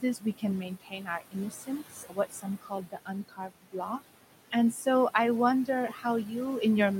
we can maintain our innocence, what some called the uncarved block. And so I wonder how you, in your